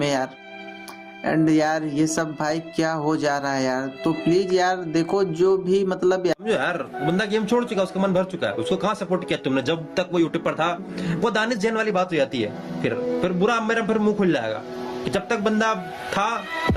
में यार एंड यार ये सब भाई क्या हो जा रहा है यार तो प्लीज यार देखो जो भी मतलब यार, यार बंदा गेम छोड़ चुका उसका मन भर चुका है उसको कहाँ सपोर्ट किया तुमने जब तक वो यूट्यूब पर था वो दानिश जैन वाली बात हो जाती है फिर फिर बुरा मेरा फिर मुंह खुल जाएगा कि जब तक बंदा था